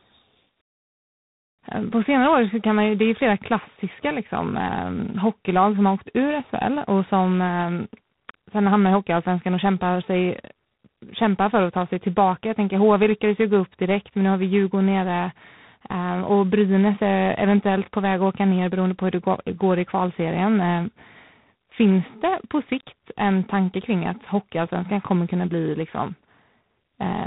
Eh, på senare år så kan man, det är flera klassiska liksom, eh, hockeylag som har åkt ur SHL och som eh, sen hamnar i Hockeyallsvenskan och kämpar, sig, kämpar för att ta sig tillbaka. Jag tänker HV lyckades ju gå upp direkt, men nu har vi Djurgården nere. Eh, och Brynäs är eventuellt på väg att åka ner beroende på hur det går i kvalserien. Eh, finns det på sikt en tanke kring att Hockeyallsvenskan kommer kunna bli liksom, eh,